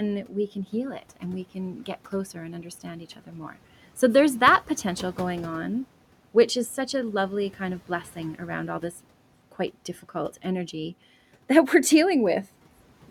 we can heal it and we can get closer and understand each other more. So there's that potential going on, which is such a lovely kind of blessing around all this quite difficult energy that we're dealing with